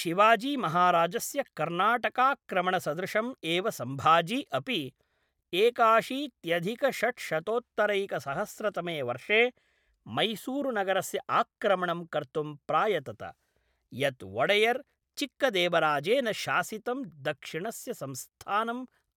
शिवाजीमहाराजस्य कर्नाटकाक्रमणसदृशम् एव सम्भाजी अपि एकाशीत्यधिकषड्शत्तोत्तरैकसहस्रतमे वर्षे मैसूरुनगरस्य आक्रमणं कर्तुं प्रायतत, यत् वोडेयर् चिक्कादेवराजेन शासितं दक्षिणस्य संस्थानम्